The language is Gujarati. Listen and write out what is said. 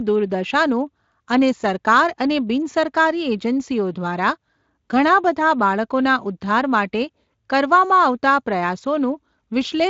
દુર્દશાનું અને સરકાર અને બિન સરકારી એજન્સીઓ દ્વારા ઘણા બધા બાળકોના ઉધ્ધાર માટે કરવામાં આવતા પ્રયાસોનું